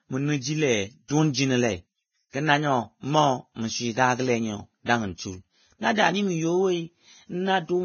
mu nə JiLei doon jinə Lei Gə nanyo mə mə swɨ daa gə lenyo dangən SuL, na daani mə yo woi, na duu